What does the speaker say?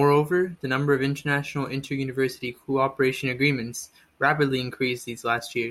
Moreover, the number of international inter-university co-operation agreements rapidly increased these last